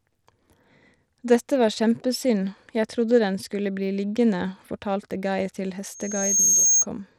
- Dette var kjempesynd, jeg trodde den skulle bli liggende, fortalte Geir til hesteguiden.com.